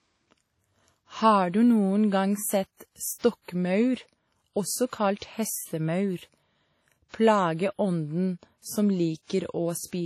Har du noen gang sett stokkmaur, også kalt hestemaur, plageånden som liker å